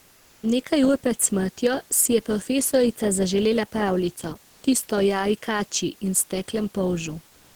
Nekaj ur pred smrtjo si je profesorica zaželela pravljico, tisto o Jari kači in steklem polžu.